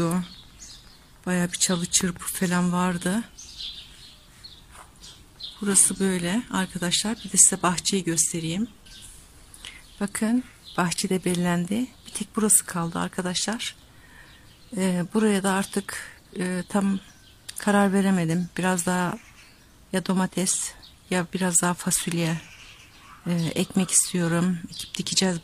Baya bir çalı çırpı falan vardı. Burası böyle arkadaşlar. Bir de size bahçeyi göstereyim. Bakın bahçede bellendi. Bir tek burası kaldı arkadaşlar. Ee, buraya da artık e, tam karar veremedim. Biraz daha ya domates ya biraz daha fasulye e, ekmek istiyorum. Ekip dikeceğiz